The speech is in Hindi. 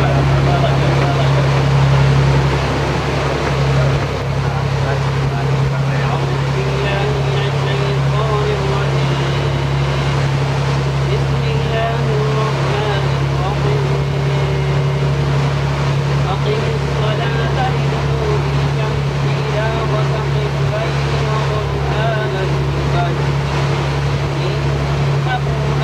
जाता